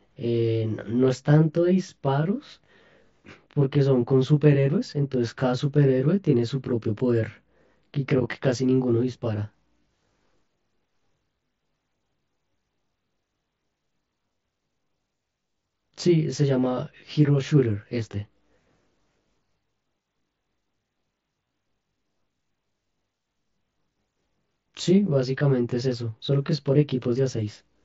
eh, no no es tanto de disparos, porque son con superhéroes, entonces cada superhéroe tiene su propio poder, y creo que casi ninguno dispara. Sí, se llama Hero Shooter este. Sí, básicamente es eso, solo que es por equipos de a 6.